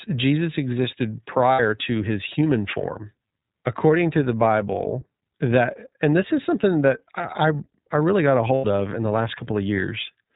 Jesus existed prior to his human form, according to the Bible. That and this is something that I I really got a hold of in the last couple of years.